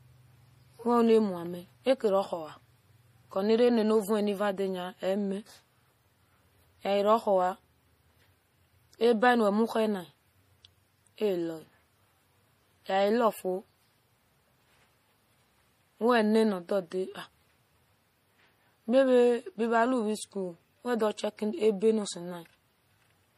weanimumi akirehoa because narelenoreni vidani omi aeroa ebanuwemunini ele elefio weninadoda a buwaluvschool weducheckebenasina